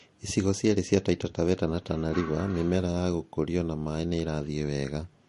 Icigo cierĩ cia Taita Taveta na Tana River mĩmera ya gũkũrio na maĩ nĩ irathiĩ wega